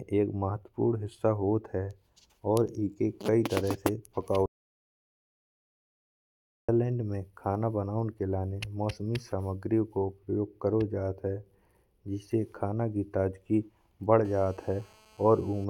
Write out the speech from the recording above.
एक महत्वपूर्ण हिस्सा होते हैं और इन्हें कई तरह से पकाया नेदरलैंड में खाना बनाने के लिए मौसमी सामग्री का प्रयोग किया जाता है। इससे खाने की ताजगी बढ़ जाती है और उसमें